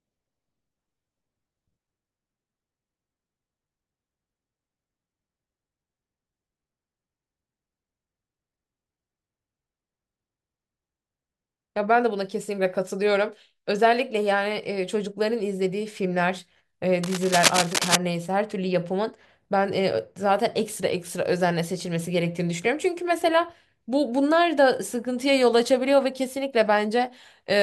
Ya ben de buna kesinlikle katılıyorum. Özellikle yani e, çocukların izlediği filmler, e, diziler artık her neyse her türlü yapımın ben e, zaten ekstra ekstra özenle seçilmesi gerektiğini düşünüyorum. Çünkü mesela bu bunlar da sıkıntıya yol açabiliyor ve kesinlikle bence e,